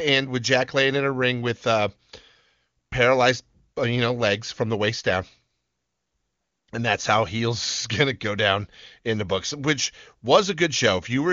end with jack laying in a ring with uh, paralyzed uh, you know legs from the waist down and that's how heels gonna go down in the books which was a good show if you were